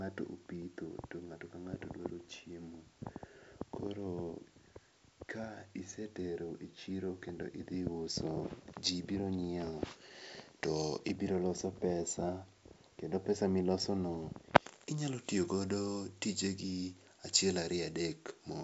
opidho to nga'to kang'ato dwaro chiemo koro ka isetero e chiro kendo idhi uso jii biro nyieo to ibiro loso pesa kendo pesa milosono inyalo tiyodo godo tijegi achiel ariyo adek